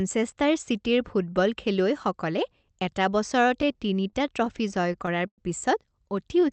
Manchester চিটিৰ football খেলুৱৈসকলে এটা বছৰতে তিনিটা ট্ৰফী জয় কৰাৰ পিছত অতি